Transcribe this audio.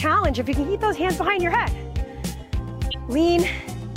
challenge if you can keep those hands behind your head. Lean,